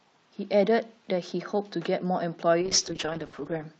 he added that he hoped to get more employees to join the programme